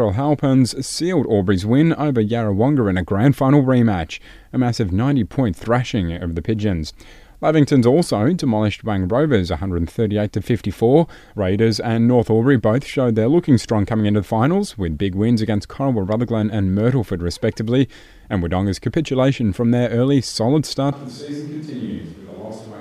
Halpins sealed Albury's win over Yarrawonga in a grand final rematch, a massive 90 point thrashing of the Pigeons. Lavington's also demolished Wang Rovers 138 to 54. Raiders and North Albury both showed they're looking strong coming into the finals with big wins against Corowa Rutherglen and Myrtleford respectively. And Wodonga's capitulation from their early solid start to the season continues with a loss to